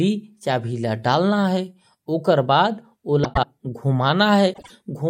चाभी ल डालना है